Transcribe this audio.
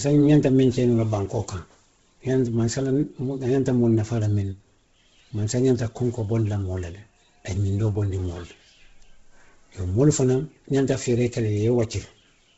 ňanta miŋ ke noo la bankoo kaŋ, ňaŋ, mansa, la, a ňanta moolu nafaa la miŋ na. Mansa ňanta konkoo bondi la moolu la le, a ye mindoo bondi moolu la. Iyoo. moolu fanaŋ ňanta feeree ke la le i ye i wakkili,